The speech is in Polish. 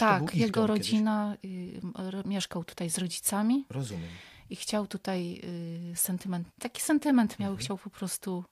tak, jego rodzina kiedyś? mieszkał tutaj z rodzicami. Rozumiem i chciał tutaj y, sentyment, taki sentyment miał, mhm. chciał po prostu